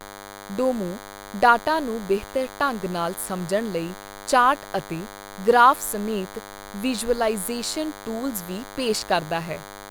Domo data ਨੂੰ ਬਿਹਤਰ ਢੰਗ ਨਾਲ ਸਮਝਣ ਲਈ ਚਾਰਟ ਅਤੇ ਗਰਾਫ਼ ਸਮੇਤ ਵਿਜ਼ੂਅਲਾਈਜ਼ੇਸ਼ਨ ਟੂਲਜ਼ ਵੀ ਪੇਸ਼ ਕਰਦਾ ਹੈ।